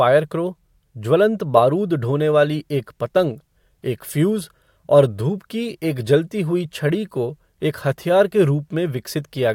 fire crow, ज्वलंत बारूद ढोने वाली एक पतंग, एक फ़्यूज़, और धूप की एक जलती हुई छड़ी को एक हथियार के रूप में विकसित किया